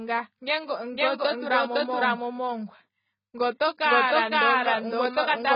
ngaa, nge oto tulamo omongwa, ngweye otoka landa, ngweye